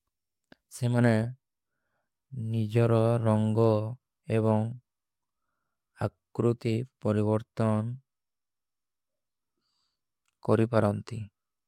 ସେ ମନେ ନିଜର ରଂଗ ଏବଂ ଅକ୍ରୁତି ପରିଵର୍ତନ। କରୀ ପରାଂତୀ